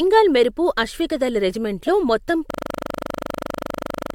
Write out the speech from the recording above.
బెంగాల్ మెరుపు అశ్వికదళ రెజిమెంట్ల్లో మొత్తం